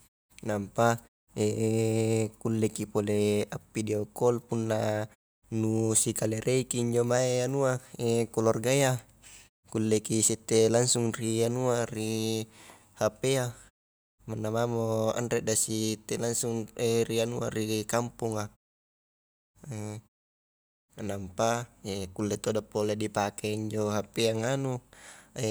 nampa kulleki pole appidio kol punna nu sikalereiki injo mae anua keluarga ia, kulleki sitte langsung ri anua ri hp a, manna mamo anre na sitte langsung ri anua ri kamponga, nampa kulle todo pole dipake injo hp a nganu